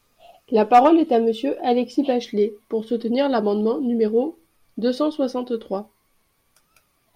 La parole est à Monsieur Alexis Bachelay, pour soutenir l’amendement numéro deux cent soixante-trois.